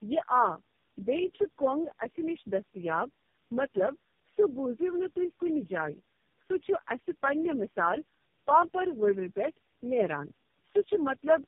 یہِ آ بیٚیہِ چھُ کۄنگ اَسہِ نِش دٔستِیاب مطلب سُہ بوٗزِو نہٕ تُہۍ کُنہِ جایہِ سُہ چھُ اَسہِ پننہِ مِثال پانٛپر وُڑرِ پٮ۪ٹھ نیران سُہ چھُ مطلب